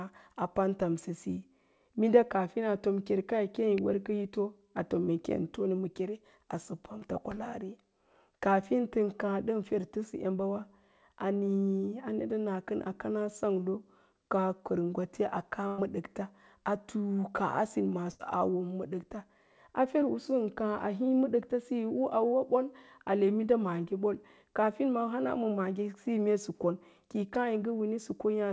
a bad a pantamsesiyi, minɗa kaafin ka tom ker kaya kéé yin werkə hito, a tom tone ma kere a sək paints kwalaari. Kaafin tən káá ɗəm fer təsə embawa ən nííy` ɗenɗa nakən a koa sang koa kər gwate a kaa məɗəkta a tuukaa a sin maso a woma mədəkta. A fersiyo ka híi məɗəka minda'u auwewa ɓol maagewa ɓol kaafin hana ma maye siyi meesa kon, ki yi káá yi ngə wini sə